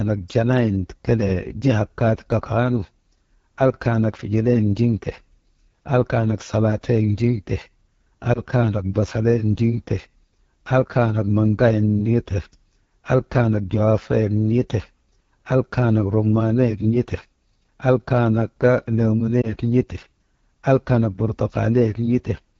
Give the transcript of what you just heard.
janaayin kelee jihak ka ti kakaanu, alkaanak fijilaayek njiŋte, alkaanak salaatayek njiŋte, alkaanak basalayek njiŋte, alkanak maŋayek n̰ate, alkanak jowafaayek n̰ate, alkanat rumaanayek n̰ate, alkanat lenunayet n̰ate, alkanak burtuhalayek n̰ate,